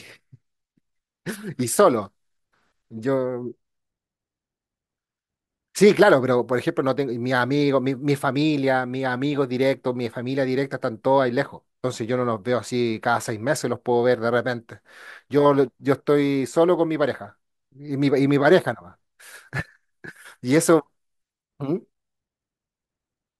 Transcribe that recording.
Y solo. Yo, sí, claro, pero por ejemplo, no tengo mis amigos, mi, mi familia, mis amigos directos, mi familia directa están todos ahí lejos. Entonces yo no los veo así cada seis meses, los puedo ver de repente. Yo, lo- yo estoy solo con mi pareja y mi, y mi pareja nomás. Y eso, ¿Mm?